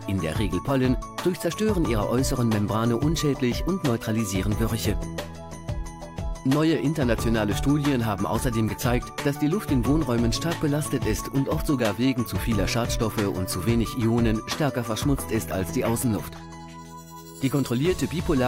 in der Regel Pollen, durch Zerstören ihrer äußeren Membrane unschädlich und neutralisieren Gerüche. Neue internationale Studien haben außerdem gezeigt, dass die Luft in Wohnräumen stark belastet ist und oft sogar wegen zu vieler Schadstoffe und zu wenig Ionen stärker verschmutzt ist als die Außenluft. Die kontrollierte bipolare